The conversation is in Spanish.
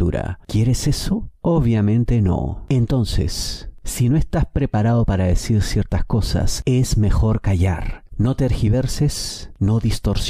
ruptura. ¿Quieres eso? Obviamente no. Entonces, si no estás preparado para decir ciertas cosas, es mejor callar no tergiverses, no distorsiones